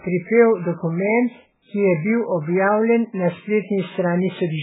pripel dokument, ki je bil objavljen na spletni strani